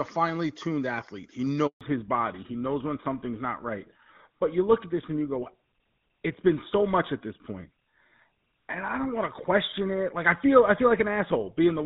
a finely tuned athlete he knows his body he knows when something's not right but you look at this and you go it's been so much at this point and i don't want to question it like i feel i feel like an asshole being the